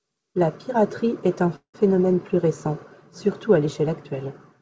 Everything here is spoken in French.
La piraterie est un phénomène plus récent, surtout à l’échelle actuelle.